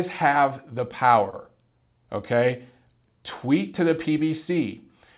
have the power, okay? Tweet to the PBC,